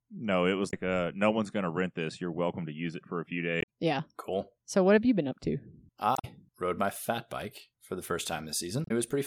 no, it was like a no one's going to rent this. You're welcome to use it for a few days. Yeah. Cool. So what have you been up to? I rode my fat bike for the first time this season it was pretty